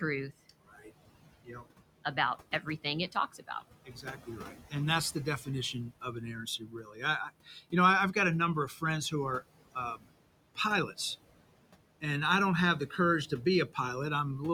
truth. Right. Yep about everything it talks about. Exactly right. And that's the definition of an really. I, I you know, I, have got a number of friends who are um, pilots, and I don't have the courage to be a pilot. I'm a little